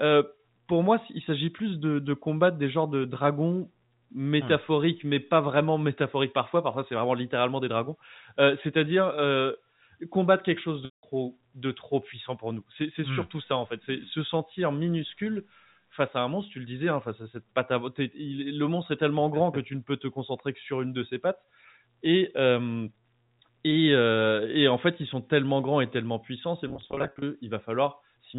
pour moi, il s'agit plus de, de, combattre des genres de dragons mmh. métaphoriques, mais pas vraiment métaphoriques parfois. Parfois, c'est vraiment littéralement des dragons. C'est-à-dire combattre quelque chose de trop, de trop puissant pour nous. C'est mmh. surtout ça en fait. C'est se sentir minuscule face à un monstre, tu le disais, hein, face à cette patte à... le monstre est tellement grand que tu ne peux te concentrer que sur une de ses pattes. Et, et, en fait, ils sont tellement grands et tellement puissants, ces monstres-là, qu'il va falloir s'y